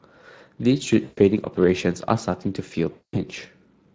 these trading operations are starting to feel pinch